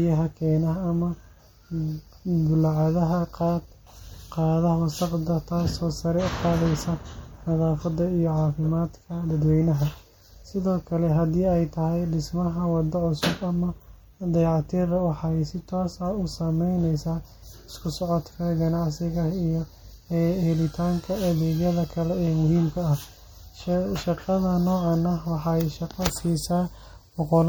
biyaha keena ama bullaacadaha qaada wasakhda taasoo sare u qaadaysa nadaafadda iyo caafimaadka dadweynaha. Sidoo kale haddii ay tahay dhismaha waddo cusub ama dayactir, waxay si toos ah u saameyneysaa isku socodka, ganacsiga, iyo helitaanka adeegyada kale ee muhiimka ah. Shaqada noocan ah waxay shaqo siisaa boqolaal